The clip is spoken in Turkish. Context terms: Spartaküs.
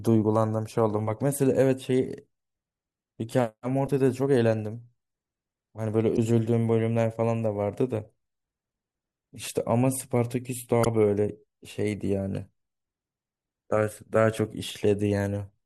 duygulandım şey oldum. Bak mesela evet şey Rick and Morty'de çok eğlendim. Hani böyle üzüldüğüm bölümler falan da vardı da. İşte ama Spartaküs daha böyle şeydi yani. Daha, daha çok işledi yani.